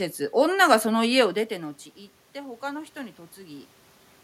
節女がその家を出て後、行って他の人に嫁ぎ、